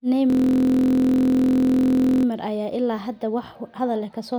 Neymar ayaan ilaa hadda wax hadal ah ka soo